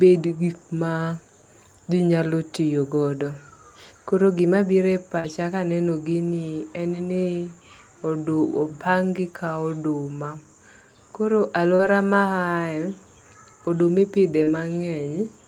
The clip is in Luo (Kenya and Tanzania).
gibed gik ma ginyalo tiyo godo. Koro gima gire pacha kaneno gini en ni odu opang gi ka oduma. Koro aluora ma ae oduma ipidhe mang'eny